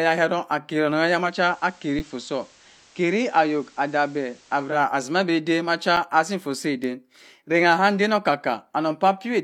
etom akeri oneng eya ma cha okeri efforr soh keri ayok adabhe abura atima beh eden macha asi eforr so eden rengha hah nden oko-kka anun pah pewi